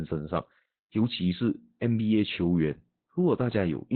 身上，尤其是 NBA 球员。如果大家有印